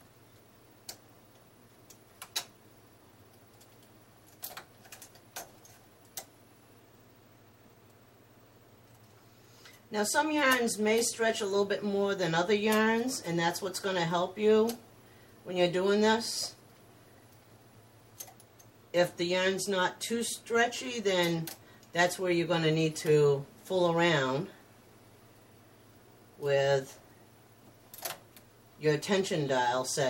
Now some yarns may stretch a little bit more than other yarns and that's what's going to help you when you're doing this. If the yarn's not too stretchy, then that's where you're going to need to fool around with your tension dial set